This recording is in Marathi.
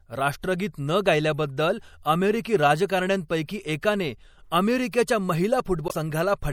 राष्ट्रगीत न गायल्याबद्दल अमेरिकी राजकारण्यांपैकी एकाने अमेरिकेच्या महिला फुटबॉल संघाला